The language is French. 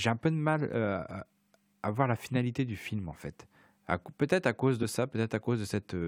un peu de mal euh, à voir la finalité du film, en fait. Peut-être à cause de ça, peut-être à cause de cette, euh,